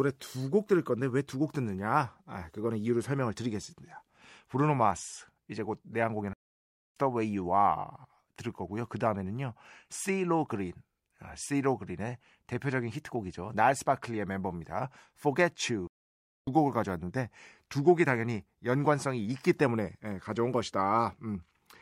노래 두 곡 들을 건데 왜 두 곡 듣느냐 아 그거는 이유를 설명을 드리겠습니다 브루노 마스 이제 곧 내한 공연하죠 the way you are 들을 거고요 그 다음에는요 Silo Green 시로 아, 그린의 대표적인 히트곡이죠. 날스바클리의 멤버입니다. Forget You 곡을 가져왔는데 두 곡이 당연히 연관성이 있기 때문에 예, 가져온 것이다. 음.